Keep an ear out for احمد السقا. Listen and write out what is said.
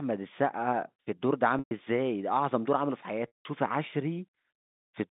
احمد السقا في الدور ده عامل ازاي ده اعظم دور عمله في حياته وشوف عشري في